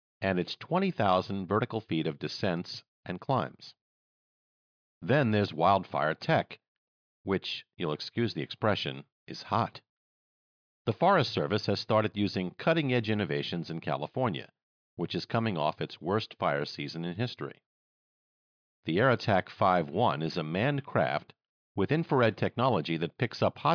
and its 20,000 vertical feet of descents and climbs. Then there's Wildfire Tech, which, you'll excuse the expression, is hot. The Forest Service has started using cutting edge innovations in California, which is coming off its worst fire season in history. The AirAttack 5-1 is a manned craft with infrared technology that picks up